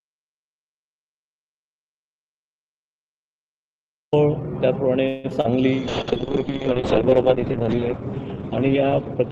मोहोळ त्याचप्रमाणे सांगली कलबुर्गी आणि सायबराबाद इथे झालेले आहेत आणि या प्रकार